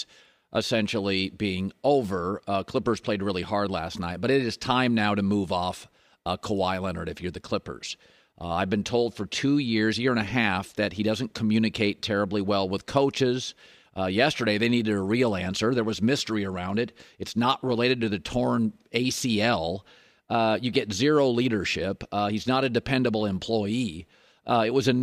essentially being over. Uh, Clippers played really hard last night, but it is time now to move off uh, Kawhi Leonard if you're the Clippers. Uh, I've been told for two years, year and a half, that he doesn't communicate terribly well with coaches. Uh, yesterday, they needed a real answer. There was mystery around it. It's not related to the torn ACL. Uh, you get zero leadership. Uh, he's not a dependable employee. Uh, it was